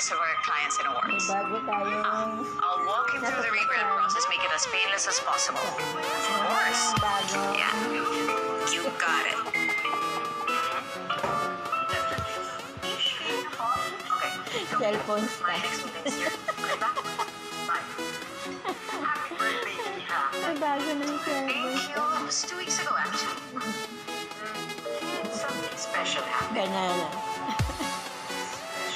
list of our clients and awards. Ah, I'll walk you through the rebrand process, make it as painless as possible. Of course. Yeah, you got it. my next one is here. Happy birthday, Iha. Thank you. It was two weeks ago, actually. Mm. Something special happened. Banana.